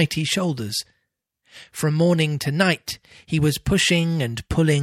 mighty shoulders. From morning to night, he was pushing and pulling,